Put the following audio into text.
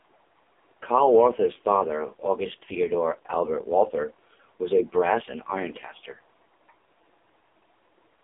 Carl Walther's father, August Theodor Albert Walther, was a brass and iron caster.